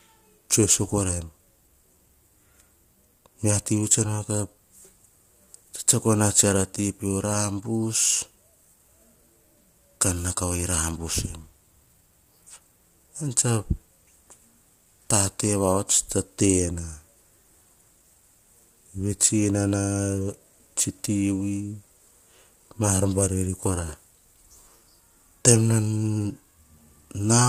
tsoe sako raim. Mia ti vui tsa nom ka tsetsako na tsi ar vati pio rabus, kan nao ka vai rabus em. Ean tsa tate vahots ta tena. Vets enana tsi tivui, ma ar voaveri kora. Taim nan nao